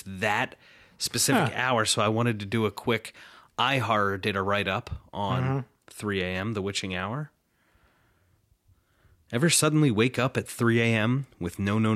that specific huh. hour. So I wanted to do a quick. I horror did a write up on mm-hmm. three a.m. The Witching Hour. Ever suddenly wake up at 3 a.m. with no known